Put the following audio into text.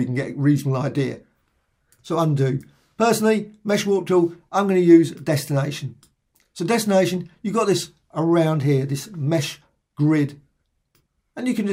can get a reasonable idea. So undo. Personally, Mesh Warp Tool, I'm going to use Destination. So Destination, you've got this around here, this mesh grid, and you can